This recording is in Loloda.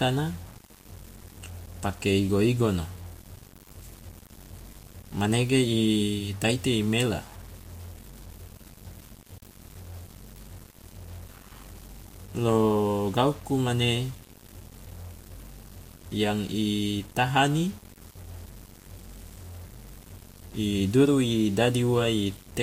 akana pake igo- igono manege i taiti i mela, lo gauku mane yang tahani duru i dadi ua i